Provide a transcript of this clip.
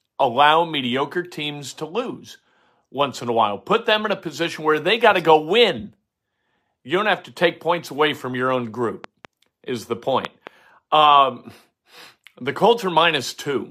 Allow mediocre teams to lose once in a while. Put them in a position where they got to go win. You don't have to take points away from your own group, is the point. Um, the Colts are minus two